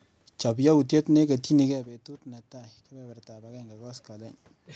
Chap yautyet neketyinike betut netai kebebertap agenge koskoliny.